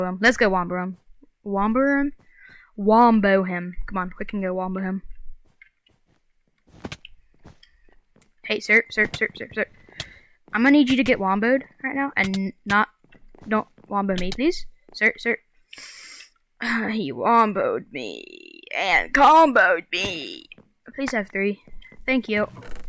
him. Let's go wombo him. Wombo him? Wombo him. Come on. We can go wombo him. Hey, sir, sir, sir, sir, sir. I'm gonna need you to get womboed right now and not... Don't wombo me, please. Sir, sir, he womboed me and comboed me. Please have three. Thank you.